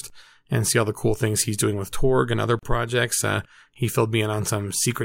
and see all the cool things he's doing with Torg and other projects. Uh, he filled me in on some secret